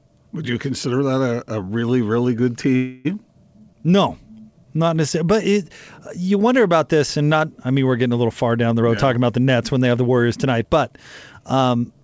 Would you consider that a, a really, really good team? No, not necessarily, but it, you wonder about this, and not. I mean, we're getting a little far down the road yeah. talking about the Nets when they have the Warriors tonight, but um,